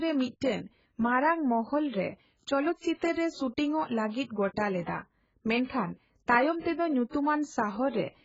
ᱢᱤᱛᱴᱮᱱ ᱢᱟᱨᱟᱝ ᱢᱚᱦᱚᱞ ᱞᱮ ᱪᱚᱞᱚᱛ ᱪᱤᱛᱟᱹᱨ ᱨᱮ ᱥᱩᱴᱤᱝ ᱚᱜ ᱞᱟᱹᱜᱤᱫ ᱜᱚᱴᱟ ᱞᱮᱫᱟ ᱾ ᱢᱮᱱᱠᱷᱟᱱ ᱛᱟᱭᱚᱢ ᱛᱮ ᱫᱚ ᱧᱩᱛᱩᱢᱟᱱ ᱥᱟᱦᱚᱨ ᱨᱮ